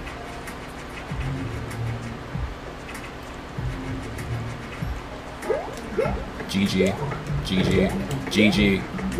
GG. GG. GG.